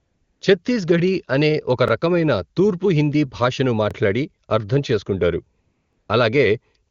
ఛత్తీస్గఢీ అనే ఓ రకమైన తూర్పు హిందీ భాషను మాట్లాడి అర్థం చేసుకుంటారు, అలాగే